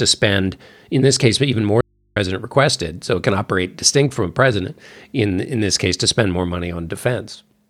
to spend in this case even more president requested so it can operate distinct from a president in in this case to spend more money on defense